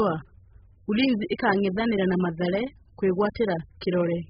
Ulinzi ĩkang'ethanĩra na Mathare kwĩgwatĩra kĩrore